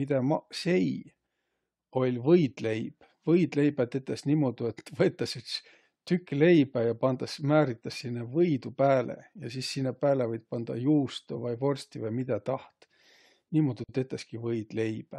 midä maq sei, olľ võidleib. Võidleibä tetäs niimuudu, et võetas üts tükk leibä ja pandas määritäs sinnäq võidu pääle. Ja sis sinnäq pääle võit pandaq juusto vai vorsti vai midä taht. Niimuudu tetäski võidleibä.